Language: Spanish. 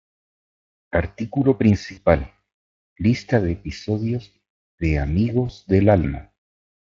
Artículo principal: Lista de episodios de Amigos del Alma.